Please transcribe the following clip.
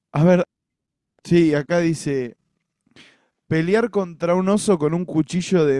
A ver, sí, acá dice, pelear contra un oso con un cuchillo de